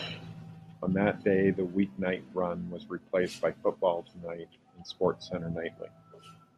On that day the weeknight run was replaced by Football Tonight and SportsCenter Nightly.